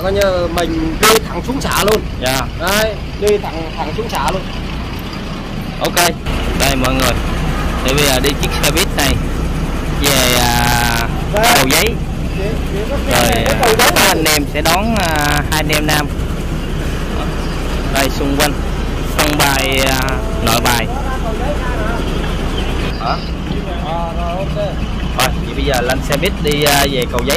coi như mình đi thẳng xuống xã luôn dạ. đấy đi thẳng thẳng xuống xã luôn ok đây mọi người thì bây giờ đi chiếc xe buýt này về uh, cầu giấy rồi có à, anh em sẽ đón uh, hai anh em nam đây xung quanh sân bay uh, nội bài đó, đó, đó, okay. Rồi, vậy bây giờ lên xe buýt đi à, về cầu giấy